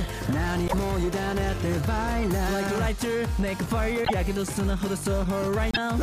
何も委ねて By now Like a lighter make a fire やけどすなほど so hot right now